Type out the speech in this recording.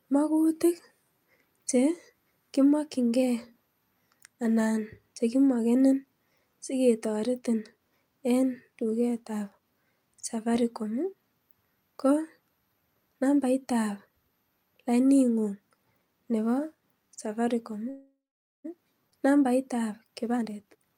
Mgutik chekimokyingee anan chekimokenen siketoretin en tugetab safaricom ii koo nambaitab lainingung nebo safaricom, nambaitab kipandengung